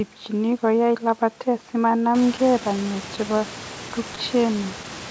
kisimchin koyae lapatet simanam gei panyeek chepo duchenne